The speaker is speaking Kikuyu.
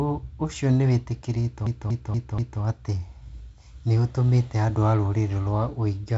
ũcio nĩ wĩtĩkĩrĩtwo atĩ nĩ ũtũmĩte andũ a rũrĩrĩ rwa Uighur